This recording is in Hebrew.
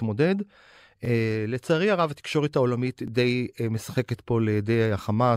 להתמודד. Uh, לצערי הרב, התקשורת העולמית די uh, משחקת פה לידי החמאס,